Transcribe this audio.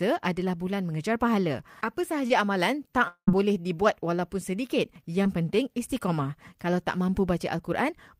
adalah bulan mengejar pahala. Apa sahaja amalan, taat boleh dibuat walaupun sedikit. Yang penting istiqamah. Kalau tak mampu baca Al-Quran,